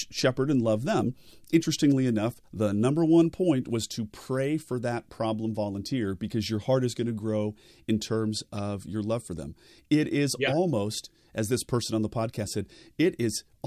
shepherd and love them. Interestingly enough, the number one point was to pray for that problem volunteer because your heart is going to grow in terms of your love for them. It is yeah. almost, as this person on the podcast said, it is